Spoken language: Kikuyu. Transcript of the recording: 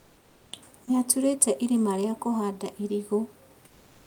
Nĩatũrĩte irima rĩa kũhanda irigũ